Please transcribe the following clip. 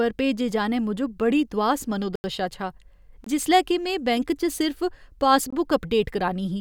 पर भेजे जाने मूजब बड़ी दुआस मनोदशा च हा जिसलै के में बैंक च सिर्फ पासबुक अपडेट करानी ही।